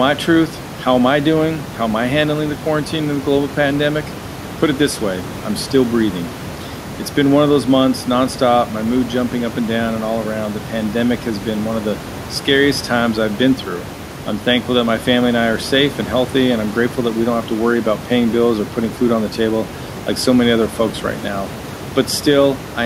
my truth? How am I doing? How am I handling the quarantine and the global pandemic? Put it this way I'm still breathing. It's been one of those months nonstop, my mood jumping up and down and all around. The pandemic has been one of the scariest times I've been through. I'm thankful that my family and I are safe and healthy, and I'm grateful that we don't have to worry about paying bills or putting food on the table like so many other folks right now. But still, I